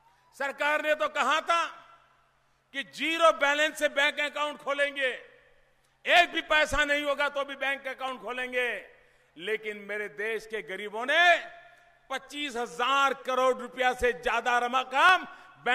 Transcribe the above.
सरकार ने तो कहा था कि जीरो बैलेंस से बैंक अकाउंट खोलेंगे एक भी पैसा नहीं होगा तो भी बैंक अकाउंट खोलेंगे लेकिन मेरे देश के गरीबों ने पच्चीस हजार करोड़ रुपया से ज्यादा रकम